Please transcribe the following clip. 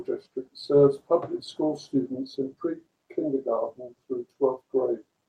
District serves public school students in pre-kindergarten through twelfth grade.